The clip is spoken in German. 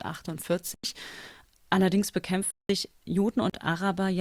1948. Allerdings bekämpfen sich Juden und Araber ja